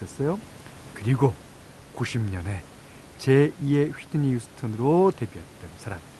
있었어요. 그리고 90년에 제2의 휘트니 휴스턴으로 데뷔했던 사람